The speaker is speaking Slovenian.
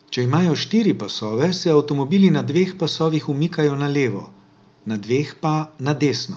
Če imajo štiri pasove, se avtomobili na dveh pasovih umikajo na levo, na dveh pa na desno.